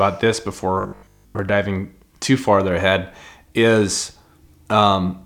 about this before we're diving too far ahead. Is um,